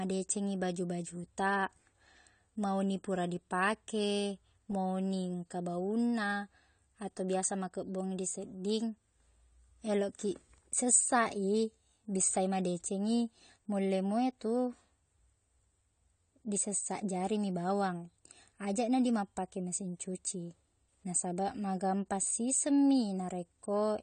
madeceng i baju-bajutaq, mauni pura dipake, mauni engka baunna, ato biasa makebbong disedding, eloqki sessaq i, bissa i madecengngi, mulle moi tu disessaq jari mi bawang. Ajaqna dimappake mesing cuci, nasabaq magampang siseng mi narekko